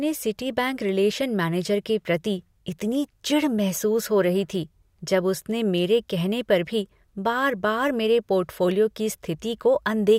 Citibank relation manager के प्रति इतनी चिढ़ महसूस हो रही थी, जब उसने मेरे कहने पर भी बार बार मेरे पोर्टफोलियो की स्थिति को अनदेखा